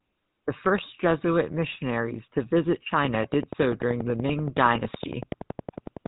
The first Jesuit missionaries to visit China did so during the Ming dynasty.